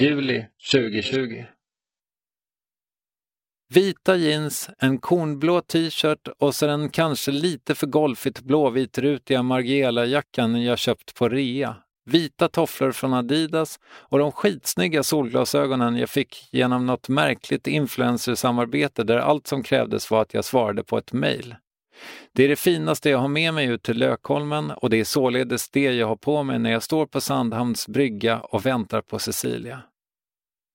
juli 2020. Vita jeans, en kornblå t-shirt och så den kanske lite för golfigt blåvitrutiga Margiela-jackan jag köpt på rea. Vita tofflor från Adidas och de skitsnygga solglasögonen jag fick genom något märkligt influencersamarbete där allt som krävdes var att jag svarade på ett mejl. Det är det finaste jag har med mig ut till Lökholmen och det är således det jag har på mig när jag står på Sandhamns brygga och väntar på Cecilia.